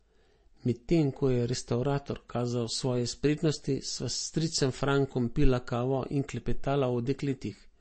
Medtem ko je restavrator kazal svoje spretnosti, sva s stricem Frankom pila kavo in klepetala o dekletih.